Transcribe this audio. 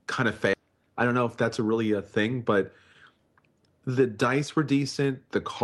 kind of failed. I don't know if that's a really a thing, but the dice were decent, the